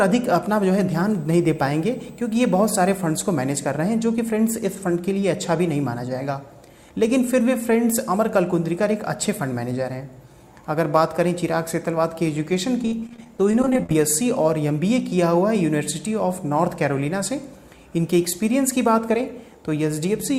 अधिक अपना जो है ध्यान नहीं दे पाएंगे क्योंकि ये बहुत सारे फंड्स को मैनेज कर रहे हैं जो कि फ्रेंड्स इस फंड के लिए अच्छा भी नहीं माना जाएगा लेकिन फिर भी फ्रेंड्स अमर कलकुंद्रीकर एक अच्छे फंड मैनेजर हैं अगर बात करें चिराग सेतलवाद की एजुकेशन की तो इन्होंने बी और एम किया हुआ है यूनिवर्सिटी ऑफ नॉर्थ कैरोलिना से इनके एक्सपीरियंस की बात करें तो एच डी एफ सी